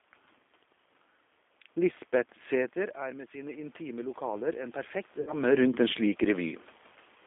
Lisbetsæter er med sine intime lokaler en perfekt ramme rundt en slik revy.